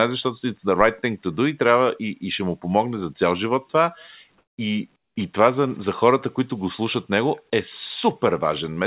защото it's the right thing to do и трябва и, и ще му помогне за цял живот това и, и това за, за хората, които го слушат него е супер важен